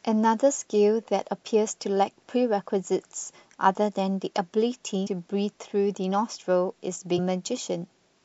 another skill that appears to lack prerequisites other than the ability to breathe through the nostrils is being magician